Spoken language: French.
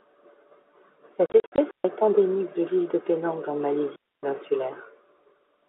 Cette espèce est endémique de l'île de Penang en Malaisie péninsulaire.